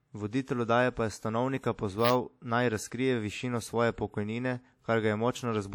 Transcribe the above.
Voditelj oddaje pa je Stanovnika pozval tudi, naj razkrije višino svoje pokojnine, kar ga je močno